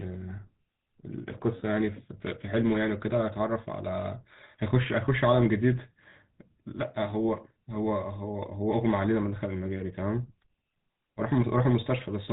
ال القصة يعني في في- في حلمه يعني وكده اتعرف على هيخش هيخش عالم جديد لأ هو هو هو هو أغمى عليه لما دخل المجاري تمام وراح مس- راح المستشفى بس